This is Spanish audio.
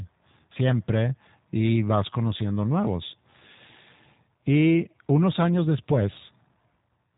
siempre y vas conociendo nuevos. Y unos años después,